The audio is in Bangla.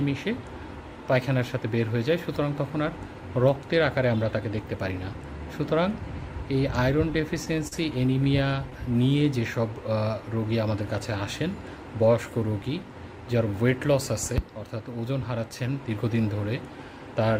মিশে পায়খানার সাথে বের হয়ে যায় সুতরাং তখন আর রক্তের আকারে আমরা তাকে দেখতে পারি না সুতরাং এই আয়রন ডেফিসিয়েন্সি এনিমিয়া নিয়ে যেসব রোগী আমাদের কাছে আসেন বয়স্ক রোগী যার ওয়েট লস আছে অর্থাৎ ওজন হারাচ্ছেন দীর্ঘদিন ধরে তার